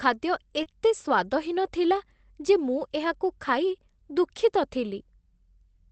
ଖାଦ୍ୟ ଏତେ ସ୍ୱାଦହୀନ ଥିଲା ଯେ ମୁଁ ଏହାକୁ ଖାଇ ଦୁଃଖିତ ଥିଲି।